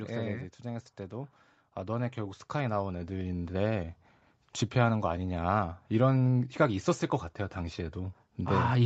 586세대 예. 투쟁했을 때도 아 너네 결국 스카이 나온 애들인데 집회하는 거 아니냐 이런 시각이 있었을 것 같아요 당시에도. 네. 아